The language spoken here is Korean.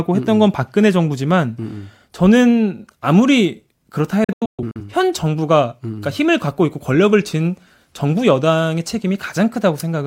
했던 건 박근혜 정부지만 저는 아무리 그렇다 해도 현 정부가 그러니까 힘을 갖고 있고 권력을 진 정부 여당의 책임이 가장 크다고 생각을